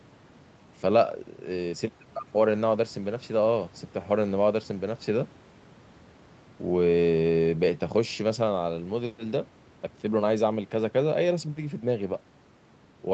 فلا إيه، سبت بقى حوار ان اقعد ارسم بنفسي ده اه سبت حوار ان بقعد ارسم بنفسي ده وبقيت اخش مثلا على الموديل ده اكتب له انا عايز اعمل كذا كذا اي رسمه بتيجي في دماغي بقى